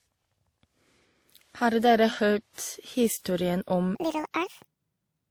- Har dere hørt historien om Little Earth?